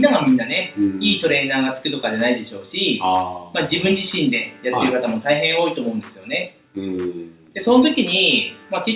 んながみんなね、うん、いいトレーナーがつくとかじゃないでしょうしまあ、自分自身でやってる方も大変多いと思うんですよね、はい、うんで、その時に、まあ、結